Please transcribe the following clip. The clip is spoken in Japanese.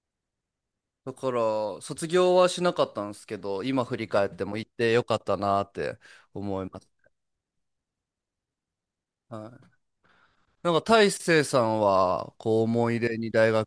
だから卒業はしなかったんですけど今振り返っても行ってよかったなって思います。はい、なんか大成さんはこう思い出に大